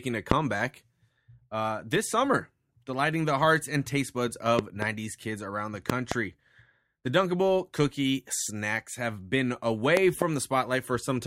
a comeback uh, this summer, delighting the hearts and taste buds of 90s kids around the country. The Dunkable cookie snacks have been away from the spotlight for some